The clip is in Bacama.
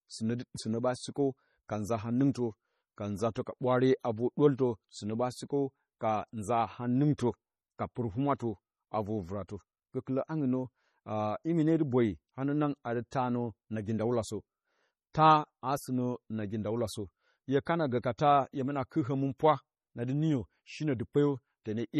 sɨnə dɨ, sɨnə ɓaa shikəw ka nza hanɨngtə ka nzatə ka ɓwaare a vor ɗwoltə, sɨnə ɓaa shikəw ka nza hanɨngtə ka pɨr humwə a ver vɨratə, gəkɨlə hangɨn nə a imi ne dɨ boyi hananang adɨ taa nə nagi nda wula sə, taa aa sɨ nə nagi nda wula sə, hye kana gə kataa hye mɨ nə a kɨt həɨnpwa, nadɨ niyo shinə dɨ kpeyo, tənə iye